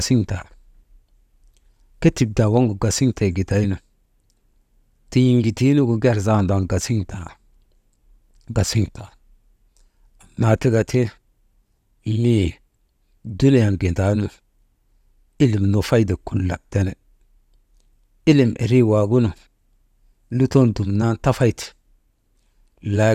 gasiŋ tan ketip daa wavgu gasiŋtee gidaynu, tin̰iŋgutuu nuŋgu gerzandan gasiŋtan, gasiŋtan, naatika ti mii duniyan gindaanu, ilim nu faydak kulak tene, ilim irii waagunu luton dumnan tafayte,